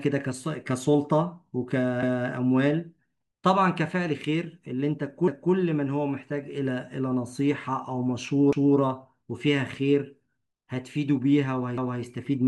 كده كس- كسلطة وكأموال طبعا كفعل خير اللي انت كل من هو محتاج الى الى نصيحة او مشورة وفيها خير هتفيده بيها وهيستفيد